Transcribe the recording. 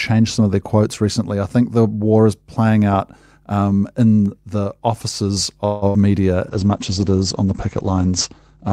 change some of their quotes recently. I think the war is playing out um, in the offices of media as much as it is on the picket lines. Uh,